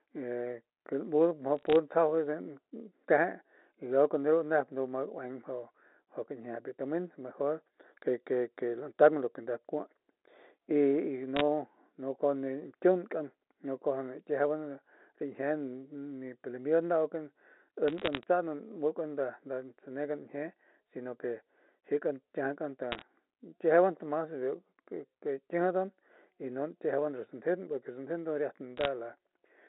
Ke lamumjau pu ntjajau pa nteje y luego kun de ru nep ndu njau ma gaueng mjau kañjiejep biu tamen mejor ke ke lantaung lu ke nda kui y nu kuaju nañkiunkan nu kuaju nakiejeyban rañjie nip lame nau ke ninkan ntsanan nmukan nda sanegan njie si no ke gakiajakan kiejeybant mas a biu kakijidan nu nakiejeyban ru sanjeun porque ru sanjeun ndu riat nda la